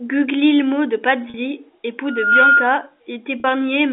Guglielmo de Pazzi, époux de Bianca, est épargné mais